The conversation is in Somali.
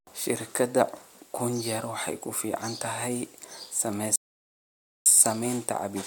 Shirkadda quencher waxay ku fiican tahay samaynta